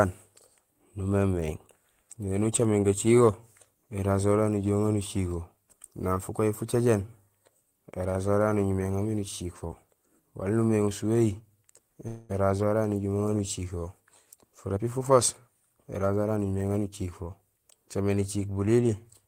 numémééŋ, néni ucaméén gacigo, é rasoir yayu nujuhé uŋaar yo nucigo, nang fukoyi fucajéén, é rasoir yayu nuñumé éŋaar miin uciik fo, waal numééŋ nusuwéhi, é rasoir nujumé uŋaar nuciik wo, furépi fufoos, é rasoir yayu nuñumé éŋaar nuciik fo, ucaméén éciik bulili,